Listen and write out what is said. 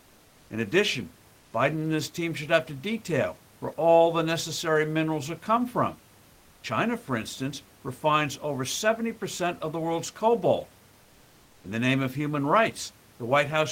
In addition, Biden and his team should have to detail where all the necessary minerals have come from. China, for instance, refines over 70% of the world's cobalt. In the name of human rights, the White House